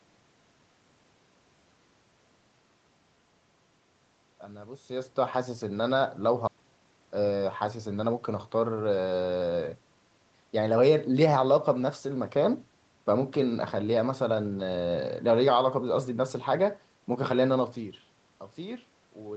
انا بص يا اسطى حاسس ان انا لو آه، حاسس ان انا ممكن اختار آه، يعني لو هي ليها علاقة بنفس المكان فممكن أخليها مثلا آه، لو ليها علاقة بس- قصدي بنفس الحاجة ممكن أخليها إن أنا أطير أطير وإن